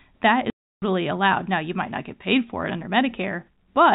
that totally allowed. Now, you might not get paid for it under Medicare, but